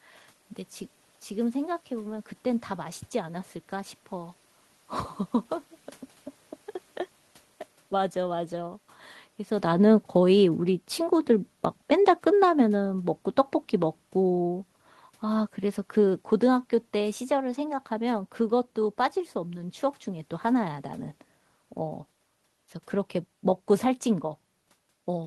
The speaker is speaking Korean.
근데 지, 지금 생각해보면 그땐 다 맛있지 않았을까 싶어. 맞아, 맞아. 그래서 나는 거의 우리 친구들 막 밴드 끝나면은 먹고 떡볶이 먹고 아 그래서 그 고등학교 때 시절을 생각하면 그것도 빠질 수 없는 추억 중에 또 하나야 나는 어 그래서 그렇게 먹고 살찐 거 어